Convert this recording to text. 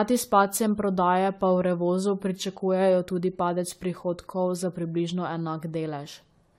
s padcem prodaje pa v Revozu pričakujejo tudi padec prihodkov za približno enak delež.